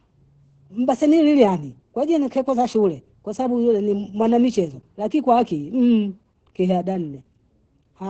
mbasane lilian kwaiji nipoza shule kwa sabu uyo ni mwana mi michezo lakini kwa akii kihada nne,